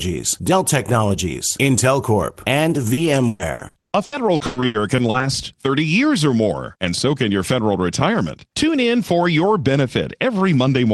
Dell Technologies, Intel Corp, and VMware. A federal career can last 30 years or more, and so can your federal retirement. Tune in for your benefit every Monday